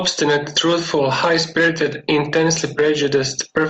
obstinate, truthful, high-spirited, intensely prejudiced,